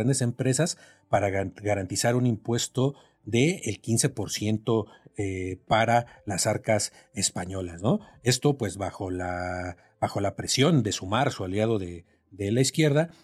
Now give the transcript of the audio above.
grandes empresas para garantizar un impuesto del 15% eh, para las arcas españolas, ¿no? Esto pues bajo la, bajo la presión de Sumar, su aliado de, la izquierda,